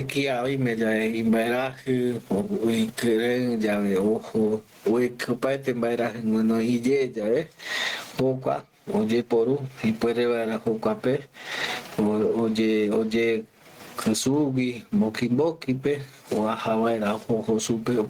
kia oime yave kia imbaeraji o ikirei yave ojo oeki opaete mbaeraji guinoi iye yae jokua oyeporu ipuere vaera jokuape oyeki sugui mboki mbokipe oaja vaera ojo ojo supe